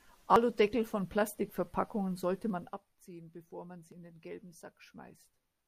Aludeckel von Plastikverpackungen sollte man abziehen, bevor man sie in den gelben Sack schmeißt.